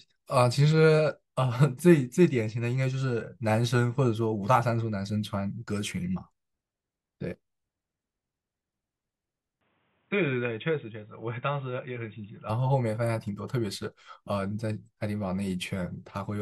啊！其实啊，最最典型的应该就是男生或者说五大三粗男生穿格裙嘛。对对对对，确实确实，我当时也很新奇，然后后面发现还挺多，特别是呃你在爱丁堡那一圈，他会有